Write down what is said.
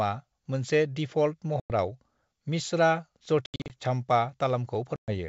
मोनसे डिफल्ट महराव मिसरा-जठी झाम्पा तलामखौ फोरमायो।